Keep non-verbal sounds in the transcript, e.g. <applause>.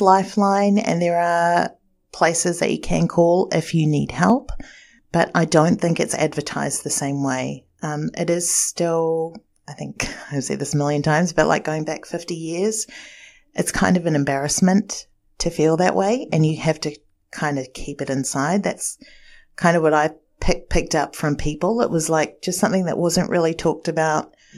Lifeline, and there are places that you can call if you need help, but I don't think it's advertised the same way. Um, it is still, I think <laughs> I've said this a million times, but like going back 50 years, it's kind of an embarrassment to feel that way, and you have to kind of keep it inside. That's kind of what I pick, picked up from people. It was like just something that wasn't really talked about.